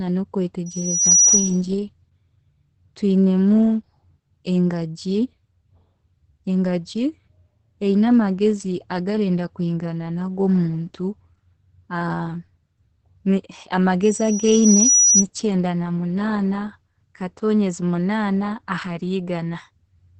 na n'okwetegyereza kwingi, twinemu engagi, engagi eine amagezi agarenda kwingana n'ag'omuntu. Amagezi agi eine ni kyenda na munaana katoonyezi munaana ahari igana